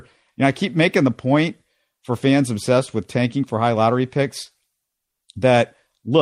You know, I keep making the point for fans obsessed with tanking for high lottery picks that